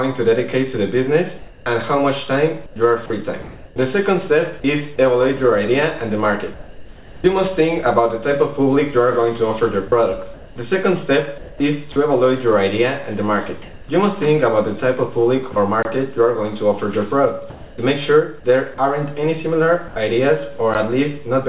to dedicate to the business and how much time your free time. The second step is evaluate your idea and the market. You must think about the type of public you are going to offer your product. The second step is to evaluate your idea and the market. You must think about the type of public or market you are going to offer your product to make sure there aren't any similar ideas or at least not